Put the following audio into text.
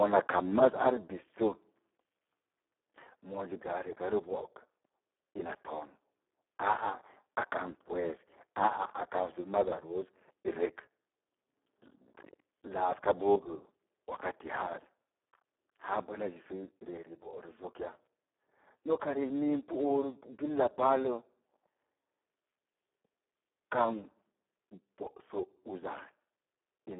mona kam maz ar bisse moozi gə ar bórik ina ton aa karab wass aa a kamtik maza roz rek laska bo gə wakati a az la bonaya sə i na ri eni boorik zok ya. Nok rik mii n pa orik bil palle kamina baso oza